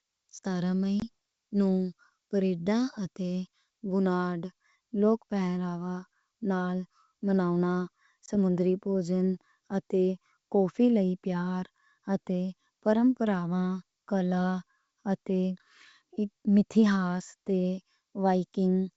سترہ مئی نوں پریڈاں اتے فلیگ، اتے بُناد لوک پہناوا نال مناؤنا، سمندری پوجن اتے کافی لئی پیار، اتے روایتاں، کلا اتے اتہاس شامل نیں۔ وایکنگ